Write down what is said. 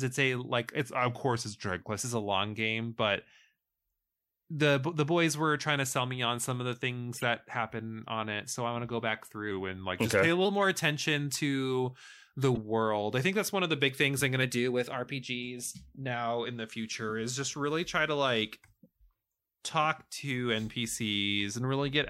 it's a like it's of course it's Dragon Quest is a long game, but the the boys were trying to sell me on some of the things that happen on it so i want to go back through and like just okay. pay a little more attention to the world i think that's one of the big things i'm going to do with rpgs now in the future is just really try to like talk to npcs and really get